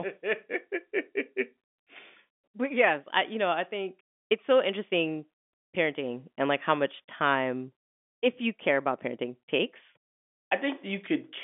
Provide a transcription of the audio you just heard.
but yes, I you know I think it's so interesting parenting and like how much time, if you care about parenting, takes. I think you could